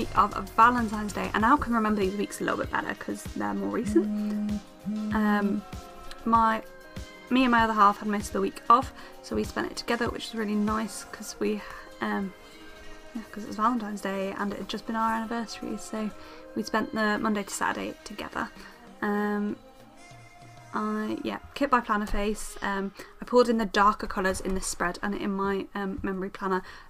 week of Valentine's Day, and I can remember these weeks a little bit better because they're more recent. Um, my, me and my other half had most of the week off, so we spent it together, which was really nice because we, um, because it was Valentine's Day and it had just been our anniversary, so we spent the Monday to Saturday together. Um, yeah, Kit by Planner Um, I pulled in the darker colours in this spread and in my um, memory planner